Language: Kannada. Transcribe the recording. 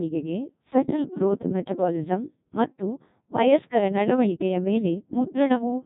ಬೆಳವಣಿಗೆಗೆ ಫೆಟಲ್ ಗ್ರೋಥ್ ಮೆಟಬೋಲಿಸಂ ಮತ್ತು ವಯಸ್ಕರ ನಡವಳಿಕೆಯ ಮೇಲೆ ಮುದ್ರಣವು